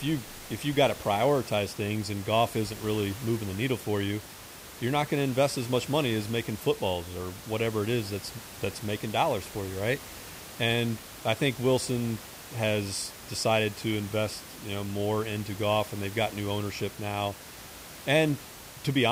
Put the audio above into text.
you if you got to prioritize things and golf isn't really moving the needle for you, you're not going to invest as much money as making footballs or whatever it is that's that's making dollars for you, right? And I think Wilson has decided to invest, you know, more into golf and they've got new ownership now and to be